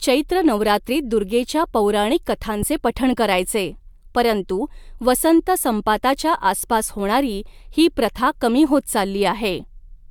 चैत्र नवरात्रीत दुर्गेच्या पौराणिक कथांचे पठण करायचे, परंतु वसंत संपाताच्या आसपास होणारी ही प्रथा कमी होत चालली आहे.